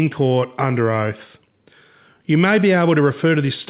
court under oath. You may be able to refer to this